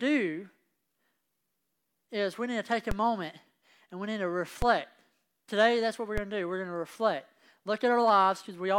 do is we need to take a moment and we need to reflect. Today, that's what we're going to do. We're going to reflect. Look at our lives because we